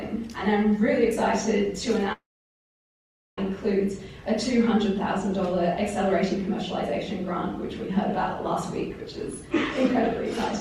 funding. And I'm really excited to announce includes a $200,000 accelerating commercialization grant, which we heard about last week, which is incredibly exciting.